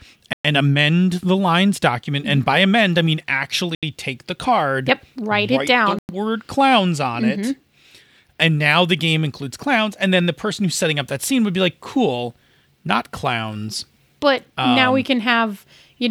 and amend the lines document. And by amend, I mean actually take the card. Yep, write, write it down. The word clowns on mm-hmm. it. And now the game includes clowns. And then the person who's setting up that scene would be like, cool, not clowns, but um, now we um, can have, you